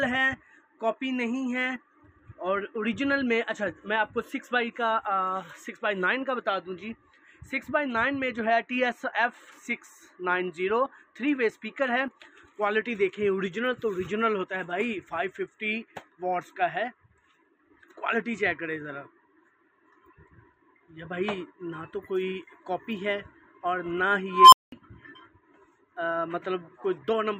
है कॉपी नहीं है और ओरिजिनल में अच्छा मैं आपको सिक्स बाई का सिक्स बाई नाइन का बता दूं जी सिक्स बाई नाइन में जो है T S F six nine zero three way speaker है क्वालिटी देखिए ओरिजिनल तो ओरिजिनल होता है भाई फाइव फिफ्टी वॉट्स का है क्वालिटी चेक करें ज़रा ये भाई ना तो कोई कॉपी है और ना ही आ, मतलब कोई दो नंबरी